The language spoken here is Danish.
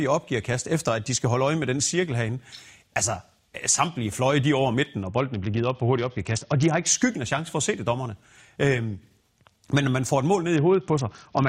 opgiverkast, efter at de skal holde øje med den cirkel herinde. Altså, samtlige fløje de over midten, og boldene blev givet op på hurtigt opgivet Og de har ikke skyggen af chance for at se det, dommerne. Øhm, men når man får et mål ned i hovedet på sig, og